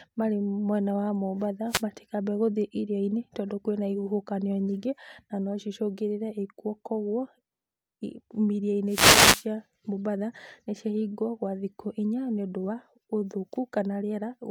marĩ mwena wa Mombatha matikambe gũthiĩ iria-inĩ, tondũ kwĩna ihuhũkanio nyingĩ, na nocicũngĩrĩre ikuũ kuoguo iria-inĩ ciothe cia Mombatha nĩcihingwo gwa thikũ inya nĩũndũ wa ũthũku kana rĩera